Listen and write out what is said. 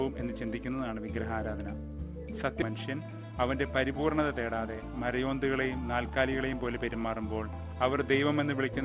എന്ന് ചിന്തിക്കുന്നതാണ് വിഗ്രഹാരാധന സത്യദൈവത്തിന്റെ മനുഷ്യൻ അവന്റെ പരിപൂർണത തേടാതെ മരയോന്തുകളെയും നാൽക്കാലികളെയും പോലെ പെരുമാറുമ്പോൾ അവർ ദൈവമെന്ന്